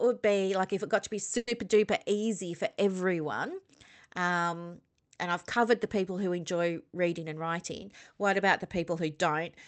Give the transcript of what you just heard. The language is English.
would be like if it got to be super duper easy for everyone? Um, and I've covered the people who enjoy reading and writing. What about the people who don't?